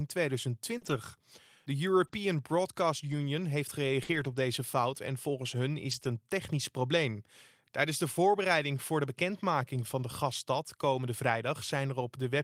2020. De European Broadcast Union heeft gereageerd op deze fout en volgens hun is het een technisch probleem. Tijdens de voorbereiding voor de bekendmaking van de gaststad komende vrijdag zijn er op de